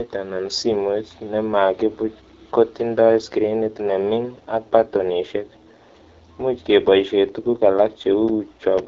simit-simoit nemakibuch kotindoi screnit neming ak batonishek- much koboishe tuguk alak cheu chobo